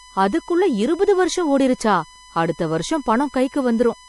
அதுக்குள்ள இருபது வருஷம் ஓடிருச்சா அடுத்த வருஷம் பணம் கைக்கு வந்திரும்